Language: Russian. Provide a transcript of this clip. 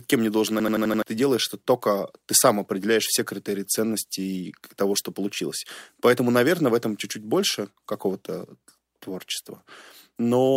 кем не должен ты делаешь это только ты сам определяешь все критерии ценностей того, что получилось. Поэтому, наверное, в этом чуть-чуть больше какого-то творчества. Но